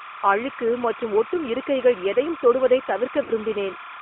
அழுக்கு மற்றும் ஒட்டும் இருக்கைகள் எதையும் தொடுவதைத் தவிர்க்க விரும்பினேன்